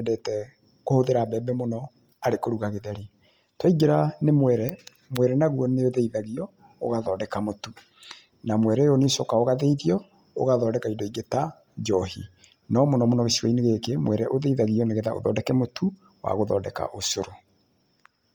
endete kũhũthĩra mbembe mũno harĩ kũruga gĩtheri. Twaingĩra nĩ mwere, mwere naguo nĩ ũthĩithagio ugathondeka mũtu na mwere ũyũ nĩ ũcokaga ũgathĩithio ũgathondeka indo ingĩ ta njohi. No mũnomũno gĩcigo-inĩ gĩkĩ, mwere ũthĩithagio nĩgetha ũthondeke mũtũ wa gũthondeka ũcũrũ.